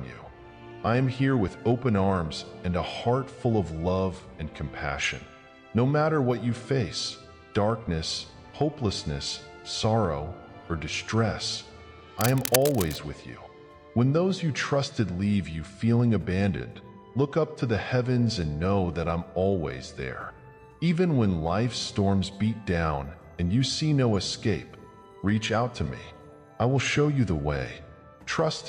you. I am here with open arms and a heart full of love and compassion. No matter what you face darkness, hopelessness, sorrow, or distress I am always with you. When those you trusted leave you feeling abandoned, look up to the heavens and know that I'm always there. Even when life's storms beat down and you see no escape, reach out to me. I will show you the way. Trust